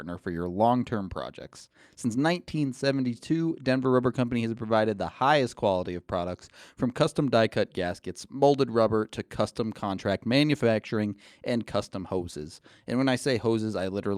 for your long term projects. Since 1972, Denver Rubber Company has provided the highest quality of products from custom die cut gaskets, molded rubber, to custom contract manufacturing and custom hoses. And when I say hoses, I literally